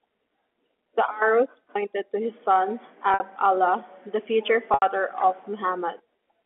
The arrows pointed to his son Abd-Allah, the future father of Muhammad.